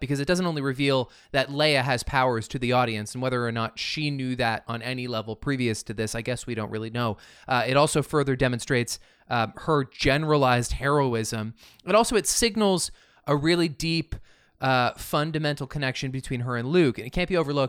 because it doesn't only reveal that Leia has powers to the audience and whether or not she knew that on any level previous to this, I guess we don't really know. Uh, it also further demonstrates uh, her generalized heroism. But also, it signals a really deep uh, fundamental connection between her and Luke, and it can't be overlooked